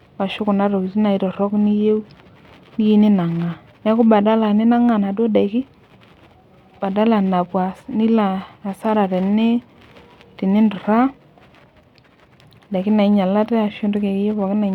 ashu Kuna tokitin naaji torok niyieu ninang',aa.neeku badala ninangaa naduoo daikin badala nilo asara teninturaa, daikin naingialate ashu entoki akeyie pookin